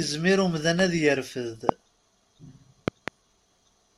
yezmir umdan ad yerfed.